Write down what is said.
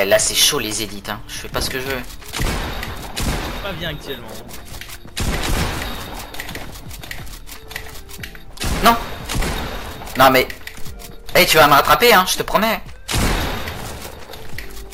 là c'est chaud les édits hein. je fais pas ce que je veux. Pas bien actuellement. Non Non mais... Eh tu vas me rattraper hein, je te promets